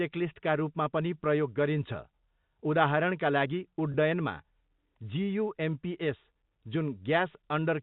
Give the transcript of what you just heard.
चेकलिस्टका रूपमा पनि प्रयोग गरिन्छ, उदाहरणका लागि उड्डयनमा 'जियुएमपिएस', जुन 'ग्यास